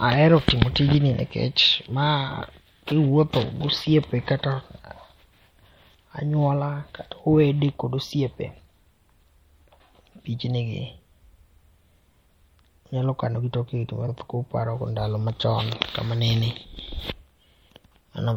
Ahero timo tijni nikech ma ki iwuotho gosiepe, kata anyuola, kata owede kod osiepe pichni gi inyalo kano gi tok higni mathoth ku paro go ndalo machon ka manene, mano namba